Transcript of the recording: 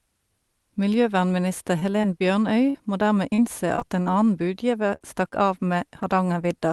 Miljøvernminister Helen Bjørnøy må dermed innse at en annen budgiver stakk av med «Hardangerviddas